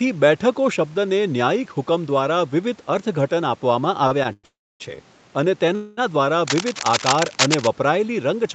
બેઠકો શબ્દને ન્યાયિક હુકમ દ્વારા વિવિધ અર્થઘટન આપવામાં આવ્યા છે અને તેના દ્વારા વિવિધ આકાર અને વપરાયેલી